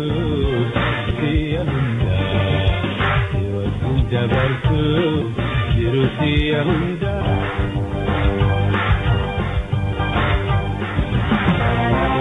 dirusi ahunda siwa jinda bersu dirusi ahunda